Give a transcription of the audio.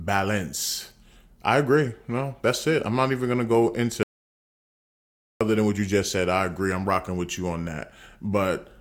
balance. I agree. No, that's it. I'm not even gonna go into other than what you just said. I agree. I'm rocking with you on that. But